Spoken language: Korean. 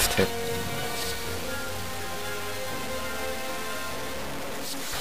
5스텝